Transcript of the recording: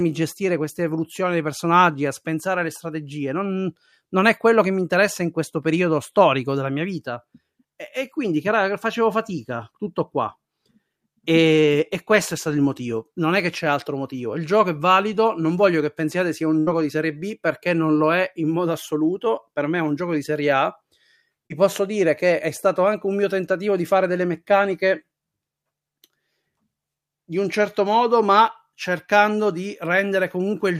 gestire queste evoluzioni dei personaggi, a spensare le strategie. Non, non, è quello che mi interessa in questo periodo storico della mia vita. E, e quindi cara, facevo fatica, tutto qua. E, e, questo è stato il motivo. Non è che c'è altro motivo. Il gioco è valido. Non voglio che pensiate sia un gioco di Serie B perché non lo è in modo assoluto. Per me è un gioco di Serie A. Vi posso dire che è stato anche un mio tentativo di fare delle meccaniche di un certo modo, ma cercando di rendere comunque il